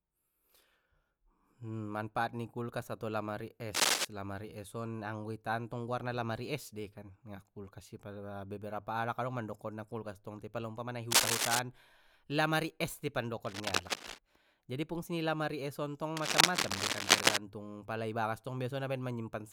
manfaat ni kulkas ato lamari es, lamari es on anggo i itaan anggo i itaan ntong guarna lamari es dei kan nga kulkas i pala beberapa alak adong mandokonna kulkas tong te pala umpamana i huta huta an lamari es de pandokon ni alak jadi fungsi ni lamari es on ntong macam macam dei tergantung pala ibagas tong biasona baen manyimpan